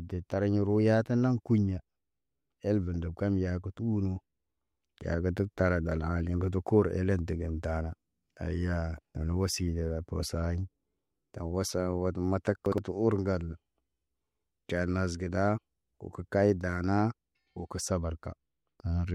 de taraɲiroyaa tana kun ya. El ben deb kam yaa kə tuunu. Yaa kə tək tara danaa leŋgətə ku kuure elen degen taana. Aaya ana wosi derap posaaɲ tawasa wan matak. Kə tu ur ŋgal canas gədaa wo kə kay daanaa wo kə sbarka aan